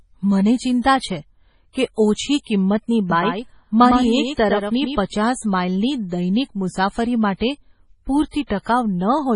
મને ચિંતા છે કે ઓછી કિંમતની બાઈક મારી એક તરફની પચાસ માઈલની દૈનિક મુસાફરી માટે પૂરતી ટકાઉ ન હોઈ